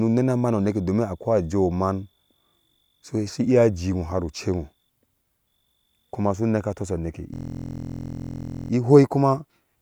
nene aman aneke domm akoi a jɔɔ oman shi su iya ji har ucɛŋo kuma shu nekɛ a tosha nekɛ ihoi kuma